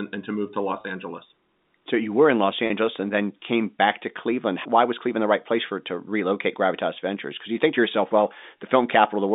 and, and to move to Los Angeles. So you were in Los Angeles and then came back to Cleveland. Why was Cleveland the right place for to relocate Gravitas Ventures? Because you think to yourself, well, the film capital of the